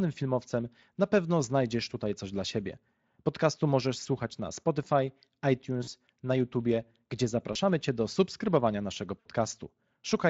filmowcem, na pewno znajdziesz tutaj coś dla siebie. Podcastu możesz słuchać na Spotify, iTunes, na YouTubie, gdzie zapraszamy Cię do subskrybowania naszego podcastu. Szukaj